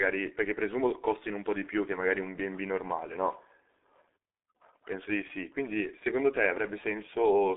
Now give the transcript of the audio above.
magari, perché presumo costino un po' di più che magari un B&B normale, no? Penso di sì. Quindi, secondo te avrebbe senso